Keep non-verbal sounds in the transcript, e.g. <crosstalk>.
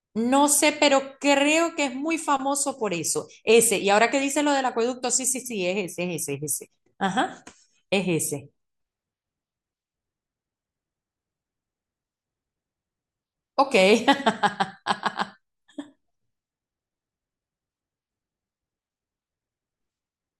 No sé, pero creo que es muy famoso por eso. Ese. Y ahora que dices lo del acueducto, sí, sí, sí, es ese, es ese, es ese. Ajá, es ese. Ok, <laughs>